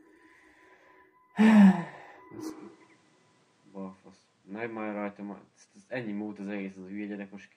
Balfasz. Na, már rajta. ez, ennyi múlt az egész, az a hülye gyerek most